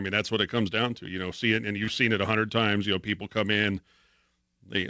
mean that's what it comes down to. You know, see it and you've seen it a hundred times. You know, people come in, they, you